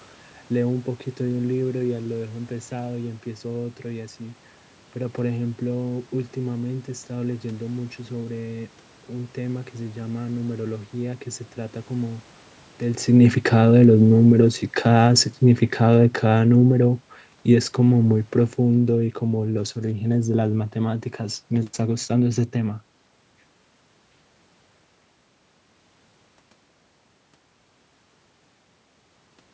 leo un poquito de un libro y ya lo dejo empezado y empiezo otro y así. Pero, por ejemplo, últimamente he estado leyendo mucho sobre un tema que se llama numerología, que se trata como del significado de los números y cada significado de cada número, y es como muy profundo y como los orígenes de las matemáticas. Me está gustando ese tema.